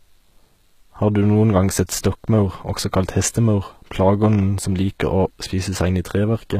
Har du noen gang sett stokkmaur, også kalt hestemaur , plageånden som liker å spise seg inn i treverket?